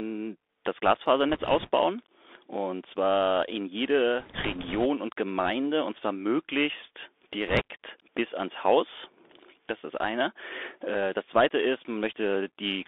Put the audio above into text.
das Glasfasernetz ausbauen. Und zwar in jede Region und Gemeinde. Und zwar möglichst direkt bis ans Haus. Das ist eine. Äh, das zweite ist, man möchte die